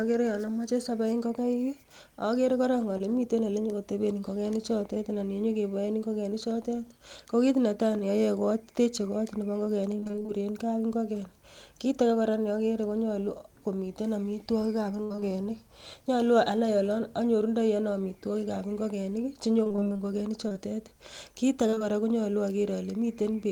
neogere yon amoche sabai ingokaik agere korong alemiten ele nyon kotebeen ingokenichotet. Ko kit netai neoyoe ko ateche kot nebo ingokenik nekikuuren kap ingoken. Kit age neogere konyoolu komiten amitwoogik ab ingogenik ,nyolu anai ole anyooru ndoi ano amitwoogik ab ingokenik chenyon kwome ingokenichotet. Kitage kora neogere kora konyolu ageer ale miten beek